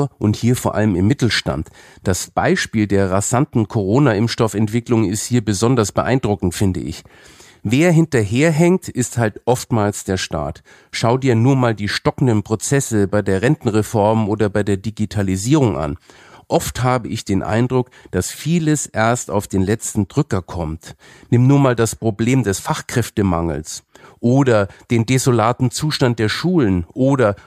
und hier vor allem im Mittelstand. Das Beispiel der rasanten Corona-Impfstoffentwicklung ist hier besonders beeindruckend, finde ich. Wer hinterherhängt, ist halt oftmals der Staat. Schau dir nur mal die stockenden Prozesse bei der Rentenreform oder bei der Digitalisierung an. Oft habe ich den Eindruck, dass vieles erst auf den letzten Drücker kommt. Nimm nur mal das Problem des Fachkräftemangels oder den desolaten Zustand der Schulen oder